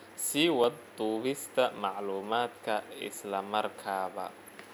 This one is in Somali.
Sii wad duubista macluumaadka isla markaaba.